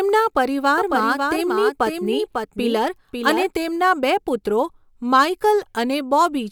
તેમના પરિવારમાં તેમની પત્ની પિલર અને તેમના બે પુત્રો માઈકલ અને બૉબી